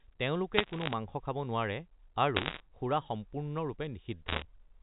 তেওঁলোকে কোনো মাংস খাব নোৱাৰে আৰু সুৰা সম্পূৰ্ণৰূপে নিষিদ্ধ।